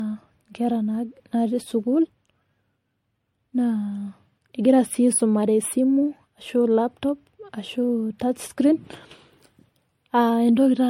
inkera natii sukuul, naa egira sii aisumare esimu ashu laptop ashu touch screen ah etoki